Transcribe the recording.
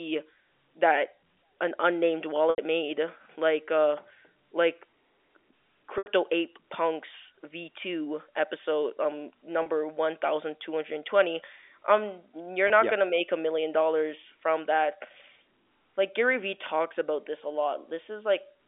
that an unnamed wallet made like uh like crypto ape punks v2 episode um number 1220 um you're not yeah. gonna make a million dollars from that like Gary Vee talks about this a lot. This is like